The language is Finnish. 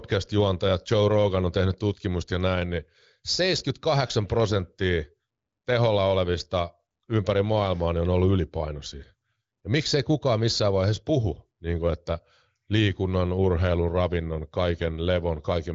podcast-juontaja Joe Rogan on tehnyt tutkimusta ja näin, niin 78 prosenttia teholla olevista ympäri maailmaa niin on ollut ylipainoisia. Ja miksei kukaan missään vaiheessa puhu, niin kuin, että – liikunnan, urheilun, ravinnon, kaiken levon, kaiken